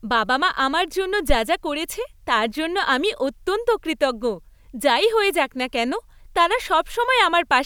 বাবা মা আমার জন্য যা যা করেছে তার জন্য আমি অত্যন্ত কৃতজ্ঞ। যাই হয়ে যাক না কেন, তারা সবসময় আমার পাশে